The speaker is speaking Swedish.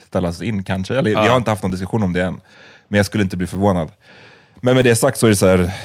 ställas in kanske. Eller, ja. Jag har inte haft någon diskussion om det än, men jag skulle inte bli förvånad. Men med det sagt så är det så här,